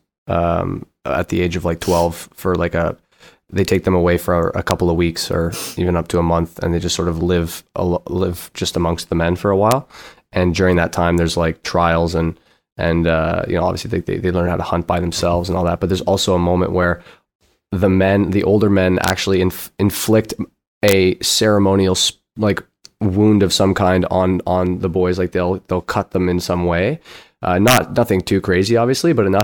um, at the age of like twelve for like a they take them away for a couple of weeks or even up to a month, and they just sort of live live just amongst the men for a while. And during that time, there's like trials and and uh, you know obviously they, they they learn how to hunt by themselves and all that. But there's also a moment where the men, the older men, actually inf- inflict a ceremonial like wound of some kind on on the boys. Like they'll they'll cut them in some way. Uh, not nothing too crazy, obviously, but enough